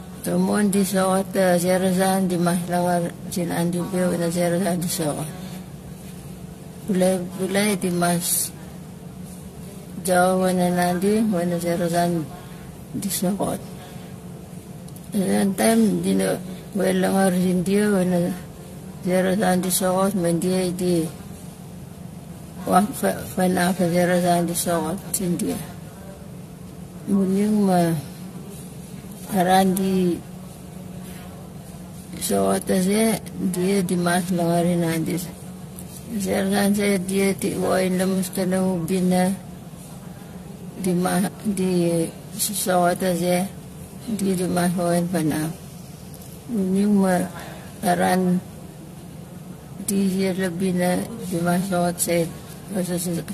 Tamon di soxot a zera zan di mas langar zi nandi be wana zera zan di soxot bulai, bulai di mas daxa wana nandi wana zera zan di soxot a zonon taim di na we langar zindia wana zera zan di soxot ma dia di wafanaf a zera zan di soxot sindia xuning ma a ran di ziar la bina di mas soxot sait a za- za-